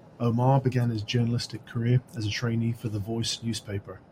Omaar began his journalistic career as a trainee for "The Voice" newspaper.